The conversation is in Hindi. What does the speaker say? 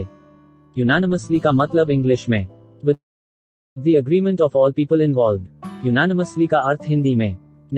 यूनानमसली का मतलब इंग्लिश में with the agreement of all people involve unanimously का अर्थ हिंदी में